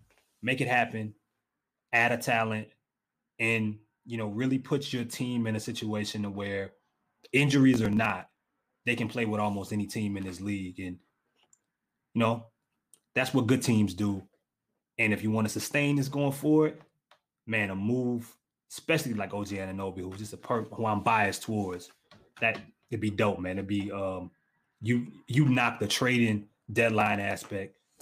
make it happen. Add a talent and, you know, really put your team in a situation where injuries or not, they can play with almost any team in this league. And, you know, that's what good teams do. And if you want to sustain this going forward, man, a move, especially like OG Anunoby, who's just a perk, who I'm biased towards, that It'd be dope, man. It'd be um, you you knock the trading deadline aspect